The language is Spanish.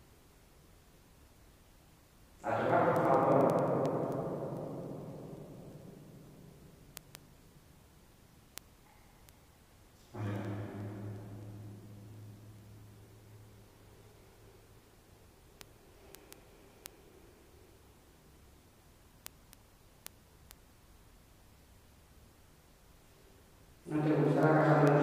será a casa de